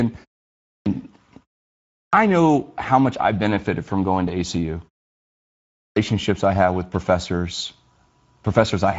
and you I know how much I benefited from going to ACU relationships I have with professors, professors I